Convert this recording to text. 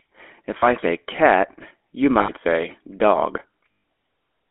if I say "cat", you might say "dog".